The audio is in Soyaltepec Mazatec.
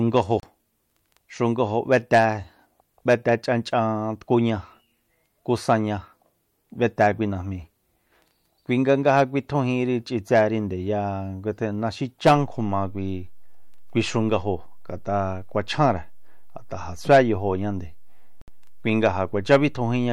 xungajo xungajo ꞌbete ꞌbete chꞌan chꞌan tkuña kú saña ꞌbete kui najmi kuinga ngaje kuitjujinri chꞌitserindeya nguete ndaxi chan kjuma kui kui xungajo ngatꞌa kjuachjanre ngatꞌa ja sue yajoñande kui nga ja kuacha bitjujinña